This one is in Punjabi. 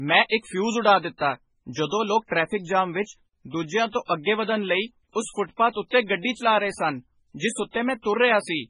ਮੈਂ ਇੱਕ ਫਿਊਜ਼ ਉਡਾ ਦਿੱਤਾ ਜਦੋਂ ਲੋਕ ਟ੍ਰੈਫਿਕ ਜਾਮ ਵਿੱਚ ਦੂਜਿਆਂ ਤੋਂ ਅੱਗੇ ਵਧਣ ਲਈ ਉਸ ਫੁੱਟਪਾਥ ਉੱਤੇ ਗੱਡੀ ਚਲਾ ਰਹੇ ਸਨ ਜਿਸ ਉੱਤੇ ਮੈਂ ਤੁਰ ਰਿਹਾ ਸੀ।